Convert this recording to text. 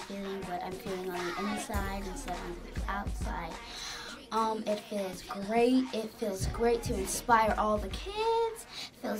feeling what I'm feeling on the inside instead of the outside. Um, it feels great. It feels great to inspire all the kids. It feels